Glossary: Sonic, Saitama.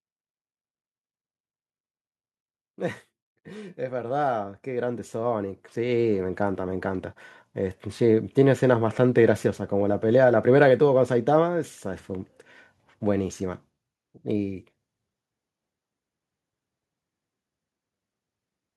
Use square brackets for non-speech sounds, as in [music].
[laughs] Es verdad, qué grande Sonic. Sí, me encanta, me encanta. Este, sí, tiene escenas bastante graciosas, como la pelea, la primera que tuvo con Saitama, esa fue buenísima. Y